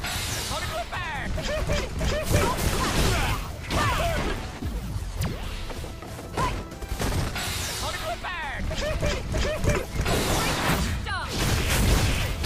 Hehehe!